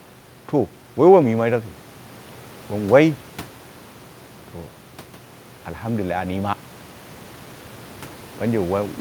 to woi womu yina yikin, bomu wai to alhamdu an yima, benje wu woi